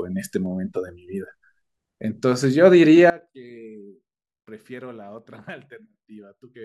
en este momento de mi vida. Entonces yo diría que prefiero la otra alternativa. ¿Tú